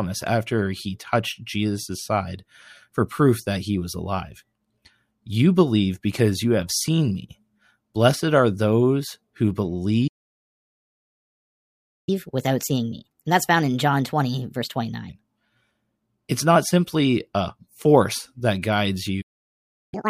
after he touched Jesus' side for proof that he was alive. You believe because you have seen me. Blessed are those who believe without seeing me. And that's found in John 20, verse 29 it's not simply a force that guides you or